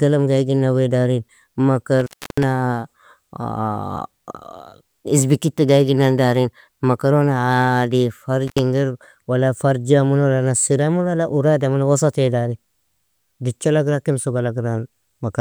galam ga iginan wea darin, makarona izbekitti ga iginan darin, makarona adi farji ingir wala farja imu wala nasira imu wala urada imu wasatea darin, dich alagra, kemwo galgra,